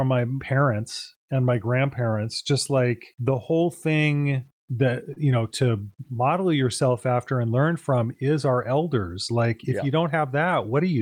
my parents and my grandparents. Just like the whole thing that you know to model yourself after and learn from is our elders like if yeah. you don't have that what are you